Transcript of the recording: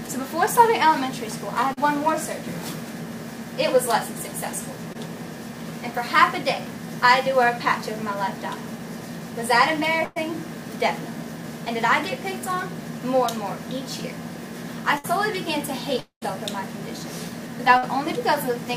So before starting elementary school, I had one more surgery. It was less successful. And for half a day, I do wear a patch over my left eye. Was that embarrassing? Definitely. And did I get picked on? More and more each year. I slowly began to hate myself and my condition, but that was only because of the